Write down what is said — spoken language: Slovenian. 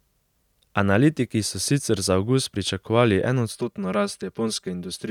Analitiki so sicer za avgust pričakovali enoodstotno rast japonske industrijske